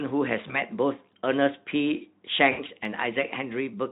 who has met both Ernest P Shanks and Isaac Henry Burkill